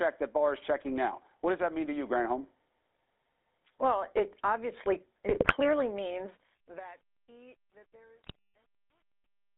checked that Barr is checking now. What does that mean to you, Granholm? Well, it obviously it clearly means that he that there is an issue